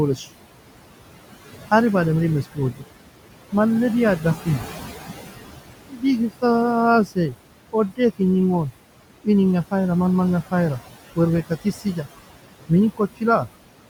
dolish, حرب ademrig meskirojo, malle dia aa dafina, digid khalsee udai kignin gon, in inga fayra, man manga fayra, werweaka tisija, minin kochila?